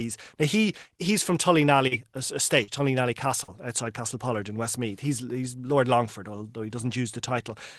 Now he he's from Tullynally Estate, Tullynally Castle, outside Castle Pollard in Westmeath. He's he's Lord Longford, although he doesn't use the title.